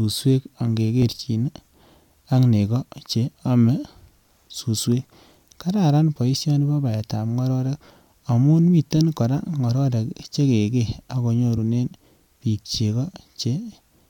suswek nge kerchin ak nego che ome suswek. Kararan boisioni bo baetab ngororek amun miten koraa ngororek che kegee akenyoruren biik chego che